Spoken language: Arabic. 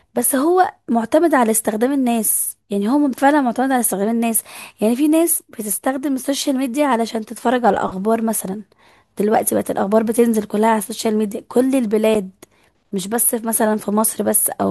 بس هو معتمد على استخدام الناس يعني هو فعلا معتمد على استخدام الناس يعني في ناس بتستخدم السوشيال ميديا علشان تتفرج على الاخبار مثلا دلوقتي بقت الاخبار بتنزل كلها على السوشيال ميديا كل البلاد مش بس في مثلا في مصر بس او